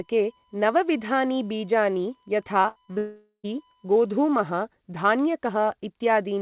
नवविधानि बीजानि, यथा गोधूमः, धान्यकः इत्यादीनि